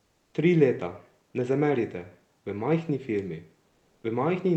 Tri leta, ne zamerite, v majhni firmi, v majhni